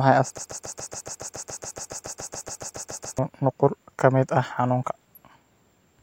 maxay astaamaha nuqul ka mid ah xanuunka?